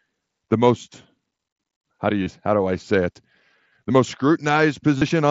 the most, how do you, how do I say it? The most scrutinized position